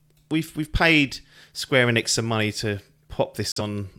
we've we've paid Square Enix some money to pop this on